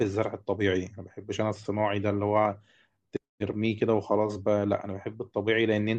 الزرع الطبيعي ما بحبش انا الصناعي ده اللي هو ترميه كده وخلاص بقى لا انا بحب الطبيعي لان انت